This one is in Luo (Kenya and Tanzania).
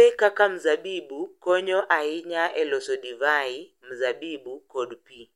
kaka mzabibu konyo ahinya e loso divai, mzabibu, kod pi.